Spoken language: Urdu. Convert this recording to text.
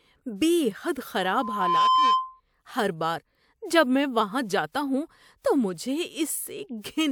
بے حد خراب حالات ہیں، ہر بار جب میں وہاں جاتا ہوں تو مجھے اس سے گھن